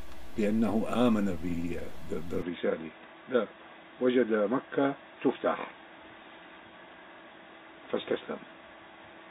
لأنه آمن بالرسالة لا وجد مكة تفتح فاستسلم